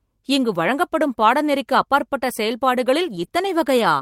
இங்கு வழங்கப்படும் பாடநெறிக்கு அப்பாற்பட்ட செயல்பாடுகளில் இத்தனை வகையா?